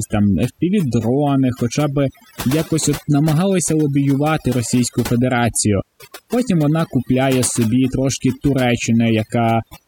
там fpv дрони, хоча б якось от намагалися лобіювати Російську Федерацію. Потім вона купляє собі трошки Туреччини, яка